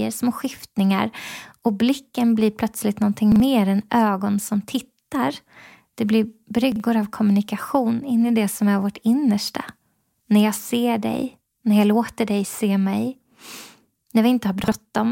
små skiftningar. Och blicken blir plötsligt någonting mer än ögon som tittar. Det blir bryggor av kommunikation in i det som är vårt innersta. När jag ser dig, när jag låter dig se mig. När vi inte har bråttom,